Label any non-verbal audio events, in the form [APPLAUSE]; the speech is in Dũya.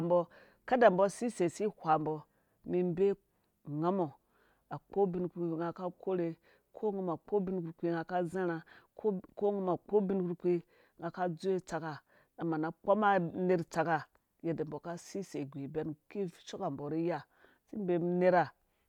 si wha mbɔ mibee ko ngamɔ a kpɔ ubin kpurkpiu nga ka zharha [UNINTELLIGIBLE] ko ngamɔ akpɔ ubin kpukpii nga ka dzowe utsaka mana kpɔm anerh utsaka yadda mbɔ ka sei sei igu ibɛn ki shooka mbɔ irhi iya si bee nu